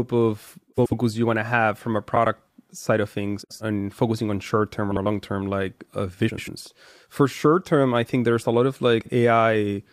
of focus you want to have from a product side of things and focusing on short term or long term like uh, visions. For short term, I think there's a lot of like AI